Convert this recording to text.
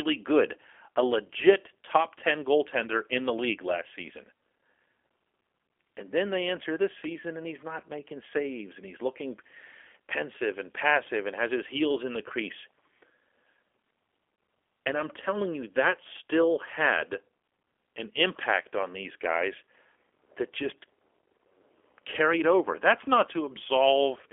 good. A legit top 10 goaltender in the league last season. And then they enter this season and he's not making saves and he's looking pensive and passive and has his heels in the crease. And I'm telling you, that still had an impact on these guys that just carried over. That's not to absolve